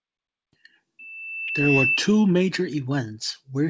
There were two major events where